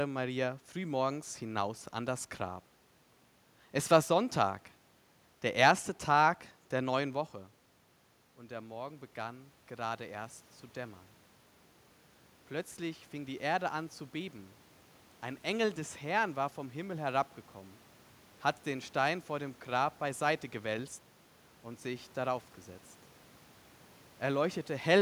Maria frühmorgens hinaus an das Grab. Es war Sonntag, der erste Tag der neuen Woche, und der Morgen begann gerade erst zu dämmern. Plötzlich fing die Erde an zu beben. Ein Engel des Herrn war vom Himmel herabgekommen, hat den Stein vor dem Grab beiseite gewälzt und sich darauf gesetzt. Er leuchtete hell